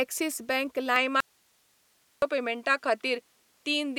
axis bank लाइम पेमेंटां खातीर तीन